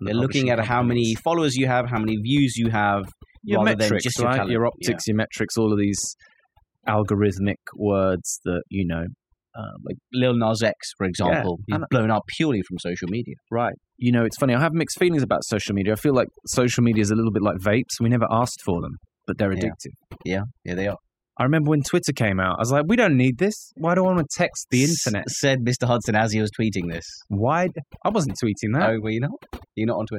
And They're looking at how many followers you have, how many views you have, your rather than metrics, right? your optics, Yeah. your metrics, all of these algorithmic words that you know um, like Lil Nas X, for example, yeah, he's blown up purely from social media. Right. You know, it's funny. I have mixed feelings about social media. I feel like social media is a little bit like vapes. We never asked for them, but they're addictive. Yeah. Yeah, yeah they are. I remember when Twitter came out, I was like, we don't need this. Why do I want to text the internet? S- said Mr. Hudson as he was tweeting this. Why? I wasn't tweeting that. Oh, were you not? You're not on